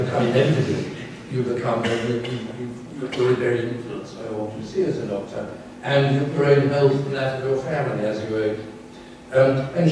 become inevitably you become, you, you, you're very influenced by what you see as a doctor, and your own health and that of your family as you age. Um, and